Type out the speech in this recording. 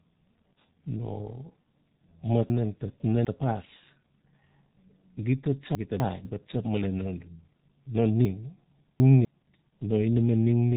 no-no mat nanen ta tapas. Gita tsa gita ba tsap malen nan ningning. No inaman ningning